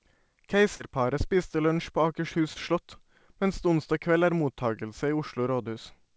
Keiserparet spiste lunsj på Akershus slott, mens det onsdag kveld er mottakelse i Oslo rådhus.